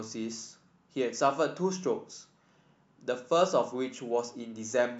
diagnosis he had suffered two strokes the first of which was in December